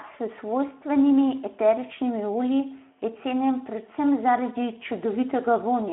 s svojstvenimi eteričnimi olji, je cenjen predvsem zaradi čudovitega vonja.